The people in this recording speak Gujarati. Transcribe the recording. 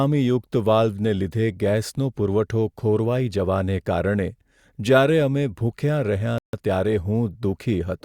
ખામીયુક્ત વાલ્વને લીધે ગેસનો પુરવઠો ખોરવાઈ જવાને કારણે જ્યારે અમે ભૂખ્યા રહ્યાં ત્યારે હું દુઃખી હતો.